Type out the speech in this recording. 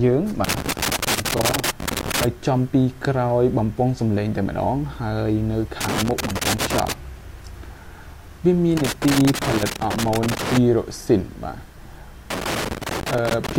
យើងបាទត្រង់កឲ្យចំពីក្រោយបំពង់សំឡេងតែម្ដង ហើយ នៅ ខាងមុខបំពង់ខ្យល់វាមាននីតិផលិតអរម៉ូនទីរ៉ូស៊ីនបាទអឺភ